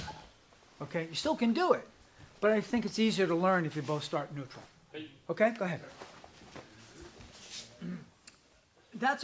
Okay, you still can do it, but I think it's easier to learn if you both start neutral. Okay, go ahead. That's